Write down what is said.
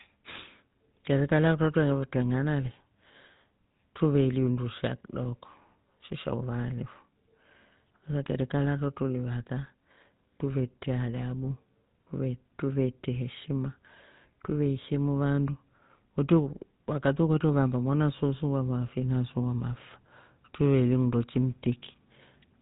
kerika la twre utrania na le truveeli undusha kidooko shi sha uvaali fo sa kerika alaya tro tulivata truvetre adabu truve- truvetre heshima truve eshimu vandu kut- wakativo kwetre uvaamba mwana soosu ni wa mafi naasu wamafi truveeli nndo chimtiki